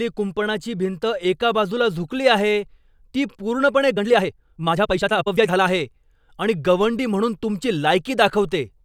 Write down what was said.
कुंपणाची भिंत एका बाजूला झुकली आहे, ती पूर्णपणे गंडली आहे, माझ्या पैशाचा अपव्यय झाला आहे आणि गवंडी म्हणून तुमची लायकी दाखवते.